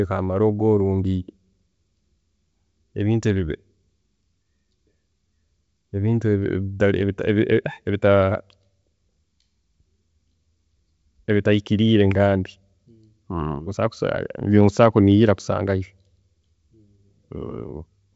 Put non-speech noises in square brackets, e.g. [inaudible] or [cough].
nka’amarogo, ebintu ebitahikiriire ngambe, [hesitation] nibyo nkusobola kunihira kusangayo